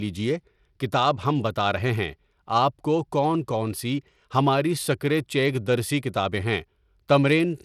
لیجیے کتاب ہم بتا رہے ہیں آپ کو کون کون سی ہماری سکرےچیگ درسی کتابیں ہیں تمرین